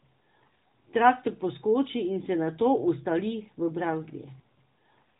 Traktor poskoči in se nato ustali v brazdi.